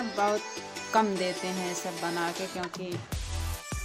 बहुत कम देते हैं सब बना के क्योंकि